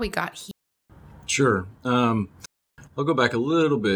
we got here. Sure. Um, I'll go back a little bit